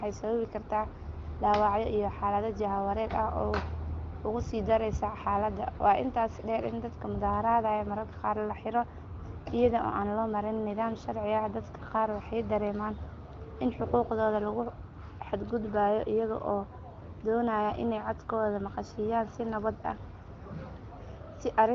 waxay sababi kartaa dhaawacyo iyo xaalad jahwareer ah oo uga sii daraysa xaaladda. Waxaa intaa dheer in dadka mudaharaadaya mararka qaar la xiro iyada oo aan loo marin nidaam sharci ah. Dadka qaar waxay dareemaan in xuquuqdooda lagu xadgudbay iyaga oo doonaya inay codkooda maqashiinayaan si nabad ah. Si arrintu